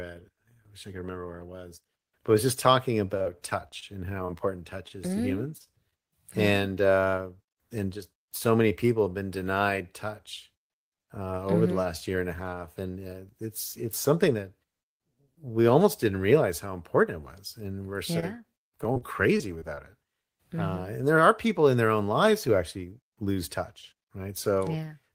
read. I wish I could remember where it was, but it was just talking about touch and how important touch is mm. to mm-hmm. humans and uh, and just so many people have been denied touch uh, over mm-hmm. the last year and a half, and uh, it's it's something that we almost didn't realize how important it was, and we're yeah. like going crazy without it. Mm-hmm. Uh, and there are people in their own lives who actually lose touch, right? So yeah.